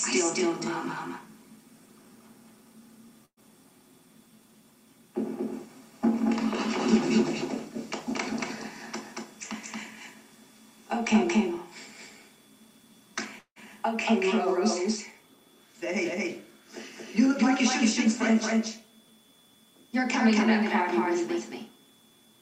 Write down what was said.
I still do, Mama. Okay, Mom. Okay, Rose. Hey, you look like you should speak French. You're coming to that party with me.